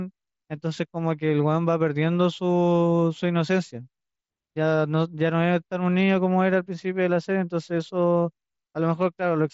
entonces como que el Juan va perdiendo su, su inocencia. Ya no, ya no es tan unido como era al principio de la serie, entonces eso, a lo mejor, claro, lo